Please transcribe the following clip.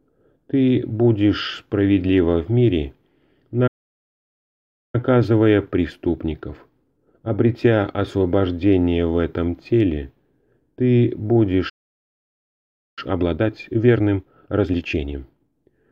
Ты будешь справедлива в мире, наказывая преступников, обретя освобождение в этом теле ты будешь обладать верным развлечением.